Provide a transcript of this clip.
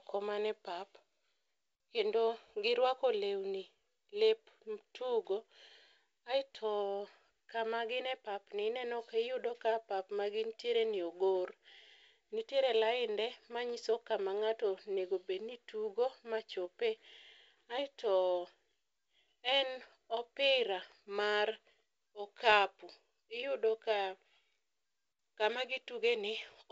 moko mane pap, kendo girwako lewni lep tugo. Aeto kama gin e pap ni ineno iyudo ka pap ma gintiere ni ogor. Nitiere lainde ma nyiso kama ng'ato onegobedni tugo ma chope, aeto en opira mar okapu. Iyudo ka kama gituge ni